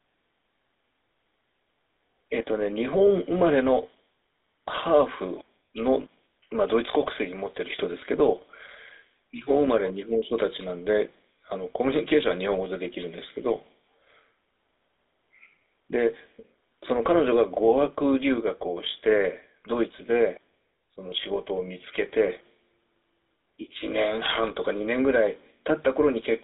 えっとね、日本生まれのハーフの、まあ、ドイツ国籍持ってる人ですけど、日本生まれ、日本育ちなんで、あの、コミュニケーションは日本語でできるんですけど、で、その彼女が語学留学をして、ドイツで、その仕事を見つけて、1年半とか2年ぐらい経った頃に結